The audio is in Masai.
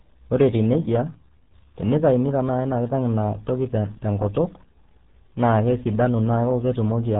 ore etiu nejia, teneitayuni tenakata ena kiteng ina toki tenkutuk naa kesidanu neeku ketumoki